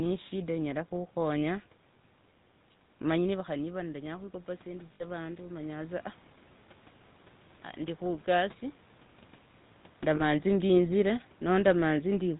ndinishuka myarakhukonya manyi nira nyala khukopa zisendi zia vandu munyaza ndikhugasi, ndamanzi mbinzire noo ndamanzi nzigope